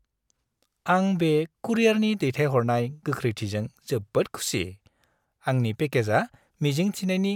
आं बे कुरियारनि दैथायहरनाय गोख्रैथिजों जोबोद खुसि। आंनि पेकेजआ मिजिं थिनायनि